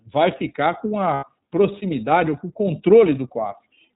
vai ficar com a proximidade ou com o controle do COAF.